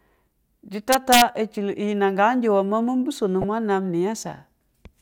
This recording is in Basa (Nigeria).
jatata achilo iyinɛ nga nja shi a nami nu nyasa